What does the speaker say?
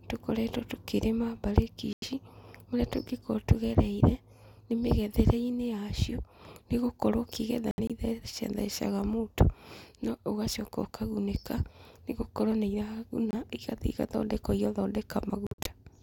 nĩ tũkoretwo tũkĩrĩma mbarĩki ici, kũrĩa tũngĩkorwo tũgereire nĩ mĩgethere-inĩ ya cio, nĩ gũkorwo ũkĩgetha nĩ ithecathecaga mũndũ, no ũgacoka ũkagunĩka, nĩgũkorwo nĩ iraguna igathiĩ igathondekwo igathondeka maguta.